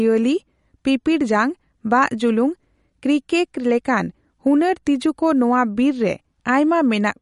ᱡᱤᱣᱭᱟᱞᱤ, ᱯᱤᱯᱤᱲ ᱡᱟᱝ, ᱵᱟᱠ ᱡᱩᱞᱩᱝ, ᱠᱨᱤᱠᱮᱠ ᱞᱮᱠᱟᱱ ᱦᱩᱱᱟᱹᱨ ᱛᱤᱡᱩ ᱠᱚ ᱱᱚᱣᱟ ᱵᱤᱨ ᱟᱭᱢᱟ ᱢᱮᱱᱟᱜᱼᱟ